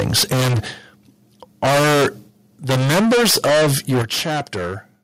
things?" And are the members of your chapter